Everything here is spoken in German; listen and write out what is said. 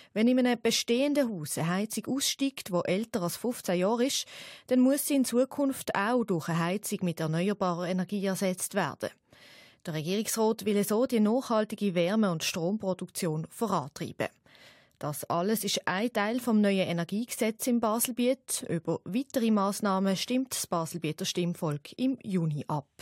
Wenn in einem bestehenden Haus eine Heizung aussteigt, die älter als 15 Jahre ist, dann muss sie in Zukunft auch durch eine Heizung mit erneuerbarer Energie ersetzt werden. Der Regierungsrat will so die nachhaltige Wärme- und Stromproduktion vorantreiben. Das alles ist ein Teil vom neuen Energiegesetz im Baselbiet. Über weitere Maßnahmen stimmt das Baselbieter Stimmvolk im Juni ab.